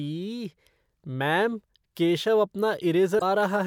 छी! मैम, केशव अपना इरेज़र चबा रहा